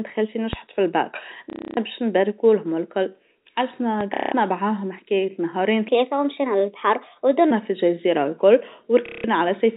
خالتي نجحت في الباك، باش نباركو لهم الكل عشنا قعدنا معاهم حكايت نهارين ثلاثة ومشينا للبحر ودونا في جزيرة الكل وركبنا على